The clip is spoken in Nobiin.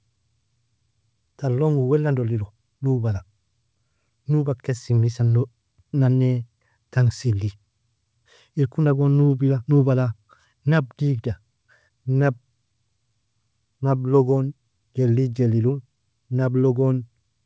tar long uu wellan doliru nobala, nobag ken simisan nane tangisili, irkuna gon nubi nubala nab digda, nab logon jellig jelillu, nab logon